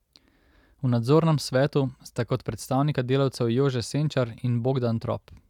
V nadzornem svetu sta kot predstavnika delavcev Jože Senčar in Bogdan Trop.